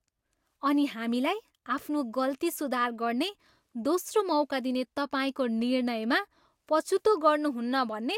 अनि हामीलाई आफ्नो गल्ती सुधार गर्ने दोस्रो मौका दिने तपाईँको निर्णयमा पछुतो गर्नुहुन्न भन्ने